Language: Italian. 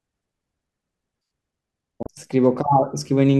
Scrivo, ca- scrivo in